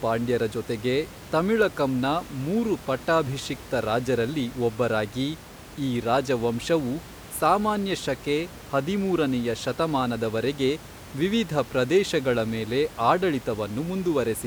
ಪಾಂಡ್ಯರ ಜೊತೆಗೆ, ತಮಿಳಕಂನ ಮೂರು ಪಟ್ಟಾಭಿಷಿಕ್ತ ರಾಜರಲ್ಲಿ ಒಬ್ಬರಾಗಿ, ಈ ರಾಜವಂಶವು ಸಾಮಾನ್ಯ ಶಕೆ ಹದಿಮೂರನೇಯ ಶತಮಾನದವರೆಗೆ ವಿವಿಧ ಪ್ರದೇಶಗಳ ಮೇಲೆ ಆಡಳಿತವನ್ನು ಮುಂದುವರೆಸಿತು.